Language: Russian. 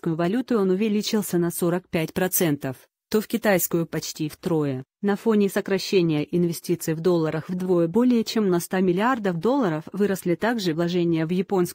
валюту он увеличился на 45%, то в китайскую почти втрое. На фоне сокращения инвестиций в долларах вдвое более чем на 100 миллиардов долларов выросли также вложения в японских